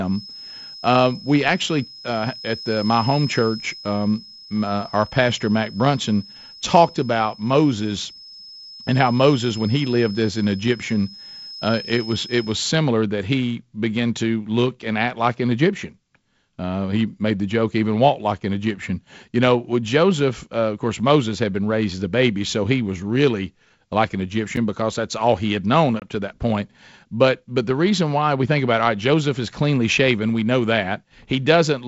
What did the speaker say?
them. Uh, we actually, uh, at the, my home church, um, my, uh, our pastor, Mac Brunson, talked about Moses and how Moses, when he lived as an Egyptian, uh, it was it was similar that he began to look and act like an Egyptian. Uh, he made the joke, even walk like an Egyptian. You know, with Joseph, uh, of course, Moses had been raised as a baby, so he was really like an Egyptian because that's all he had known up to that point. But but the reason why we think about all right, Joseph is cleanly shaven, we know that he doesn't